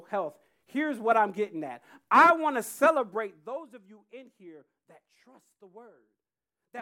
health. Here's what I'm getting at. I want to celebrate those of you in here that trust the word, that